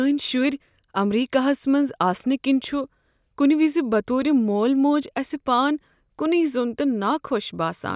سٲنۍ شُرۍ امریکاہس منٛز آسنہٕ کنۍ چھ کُنہ وز بطور مول مٲج اسہ پان کُنُے زوٚن تہٕ نا خۄش باسان۔